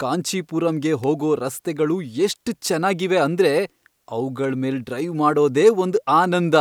ಕಾಂಚೀಪುರಂಗೆ ಹೋಗೋ ರಸ್ತೆಗಳು ಎಷ್ಟ್ ಚೆನ್ನಾಗಿವೆ ಅಂದ್ರೆ ಅವ್ಗಳ್ ಮೇಲ್ ಡ್ರೈವ್ ಮಾಡೋದೇ ಒಂದ್ ಆನಂದ.